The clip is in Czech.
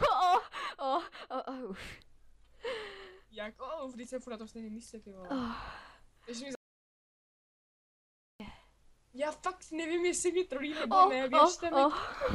Jak? O, oh, vždyť jsem furt na tom stejném místě, ty vole. Oh. Takže mi Já fakt nevím, jestli mi trolí nebo oh, ne, věřte mi.